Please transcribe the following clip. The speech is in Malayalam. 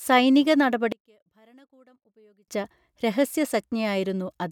സൈനിക നടപടിക്കു ഭരണകൂടം ഉപയോഗിച്ച രഹസ്യ സംജ്ഞയായിരുന്നു